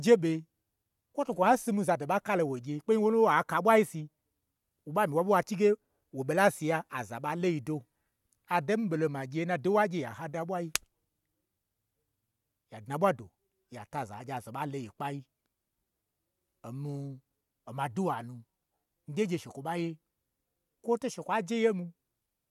je ɓe, kwo to kwa simin, zado ɓa kalo, wo gye, kpein nwa lo wa ka ɓwai si, woɓa myi wo ɓe wa chige wo ɓa la siya, aza ɓa lo yi do ado n mii ɓo lo ma gye, n na doi n wa gye ya hada n ɓwai, ya dna ɓwa do, ya taza ha gye aza ɓa lo yi kpai, omii oma dwuwa nu, ge n gye shekwo ɓa ye, kwo to shekwa je ye n mii